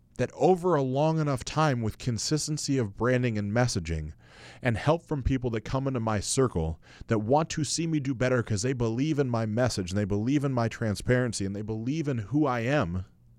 that over a long enough time with consistency of branding and messaging and help from people that come into my circle that want to see me do better because they believe in my message and they believe in my transparency and they believe in who I am,